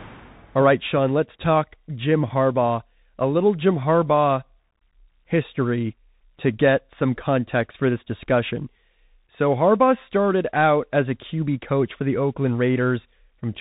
All right, Shaun, let's talk Jim Harbaugh. A little Jim Harbaugh history to get some context for this discussion. So Harbaugh started out as a QB coach for the Oakland Raiders from